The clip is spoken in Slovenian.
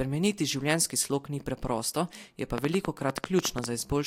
Spremeniti življenjski slog ni preprosto, je pa velikokrat ključno za